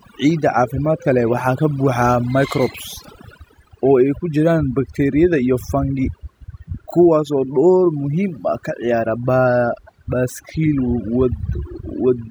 Ciidda caafimaadka leh waxaa ka buuxa microbes, oo ay ku jiraan bakteeriyada iyo fungi, kuwaas oo door muhiim ah ka ciyaara baaskiil wadida